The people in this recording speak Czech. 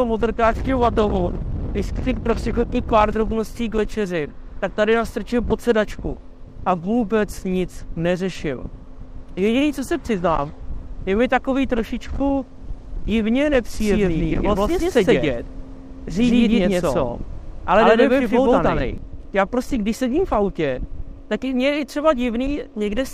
motorkářského vatovu, když si prostě pár drobností k večeři, tak tady nastrčil pod sedačku a vůbec nic neřešil. Jediné, co se přiznám, je mi takový trošičku i nepříjemný je vlastně sedět, řídit něco, ale nebyl připoutaný. Já prostě, když sedím v autě, tak mě je třeba divný někde